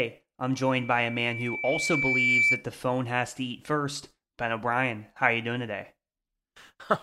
I'm joined by a man who also believes that the phone has to eat first. Ben O'Brien, how are you doing today? Oh,